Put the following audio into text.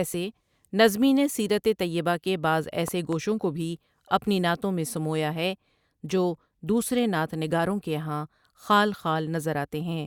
ویسے نظمی نے سیرتِ طیبہ کے بعض ایسے گوشوں کو بھی اپنی نعتوں میں سمویا ہے جو دوسرے نعت نگاروں کے یہاں خال خال نظر آتے ہیں ۔